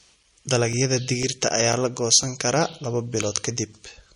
Dalagyada digirta ayaa la goosan karaa laba bilood ka dib.